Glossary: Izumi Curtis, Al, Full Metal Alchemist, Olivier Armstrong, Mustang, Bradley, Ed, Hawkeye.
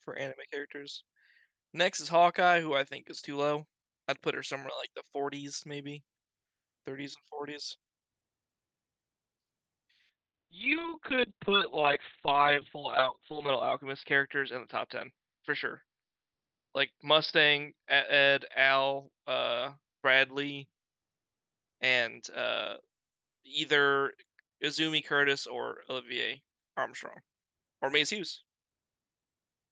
for anime characters. Next is Hawkeye, who I think is too low. I'd put her somewhere like the 40s, maybe 30s and 40s. You could put like five full out Full Metal Alchemist characters in the top ten for sure. Like Mustang, E- Ed, Al, uh, Bradley, and uh, either Izumi Curtis or Olivier Armstrong or Maze Hughes.